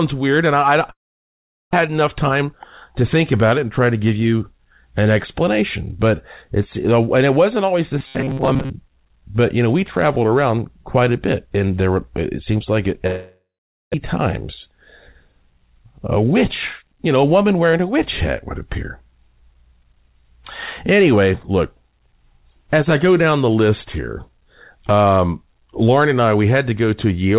weird, and I, I, had enough time to think about it and try to give you an explanation, but it's, and it wasn't always the same woman, but you know, we traveled around quite a bit and there were, it seems like times, a witch, you know, a woman wearing a witch hat would appear. Anyway, look, as I go down the list here, um, Lauren and I, we had to go to the